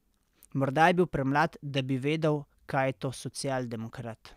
Morda je bil premlad, da bi vedel, kaj je to socialdemokrat.